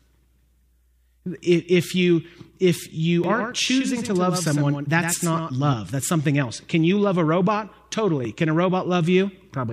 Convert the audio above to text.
If you, if you aren't choosing to love someone, that's not love. That's something else. Can you love a robot? Totally. Can a robot love you? Probably